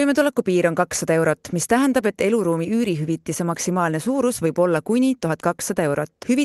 toimetulekupiir on kakssada eurot, mis tähendab, et eluruumi üürihüvitise maksimaalne suurus võib olla kuni tuhat kakssada eurot.